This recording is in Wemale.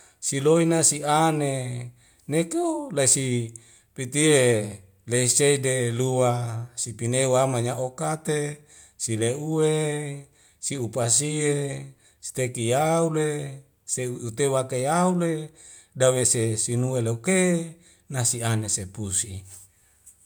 Siloi na si'ane neko laisi petie leise de lua sipei wa manya okate sileu uwe siupasie stekiyau le seu u'utewa waka yaule dawese sinue loke nasi ane sepusi